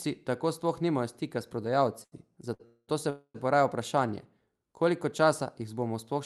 tako sploh nimajo stika s prodajalci, zato se poraja vprašanje, koliko časa jih bomo sploh